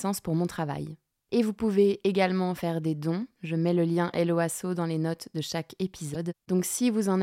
pour mon travail. Et vous pouvez également faire des dons, je mets le lien Helloasso dans les notes de chaque épisode. Donc si vous en